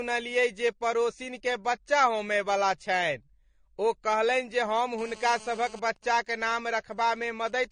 सुनलियै जे पड़ोसिन केँ बच्चा होमय वला छनि? ओ कहलनि जे हम हुनकासभक बच्चाक नाम रखबामे मदति